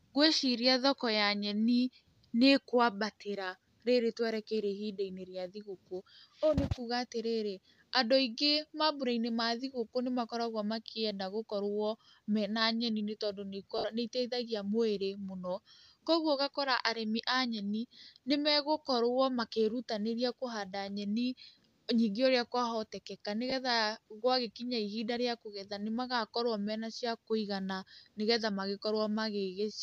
Ngwĩciria thoko ya nyeni nĩ ĩkwambatĩra rĩrĩ twerekeire ihinda-inĩ rĩa thigũkũ. Ũũ nĩ kuga atĩrĩrĩ, andũ aingĩ mambũra-inĩ ma thigũkũ nĩmakoragwo makĩenda gũkorwo mena nyeni nĩ tondũ nĩiteithagia mwĩrĩ mũno, kuoguo ũgakora arĩmi a nyeni nĩmegũkorwo makĩrutanĩria kũhanda nyeni nyingĩ ũrĩa kwahotekeka nĩgetha gwa gĩkinya ihinda rĩa kũgetha, nĩmagakorwo mena cia kũigana nĩgetha magĩkorwo magĩgĩciendia,